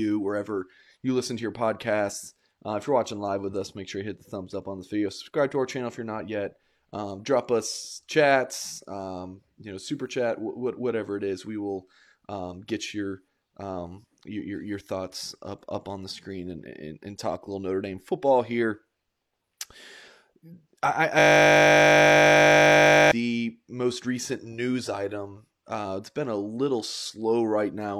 wherever you listen to your podcasts. Uh, if you're watching live with us, make sure you hit the thumbs up on this video. Subscribe to our channel if you're not yet. Um, drop us chats, um, you know, super chat, w- w- whatever it is. We will um, get your, um, your, your your thoughts up up on the screen and, and, and talk a little Notre Dame football here. I, the most recent news item. Uh, it's been a little slow right now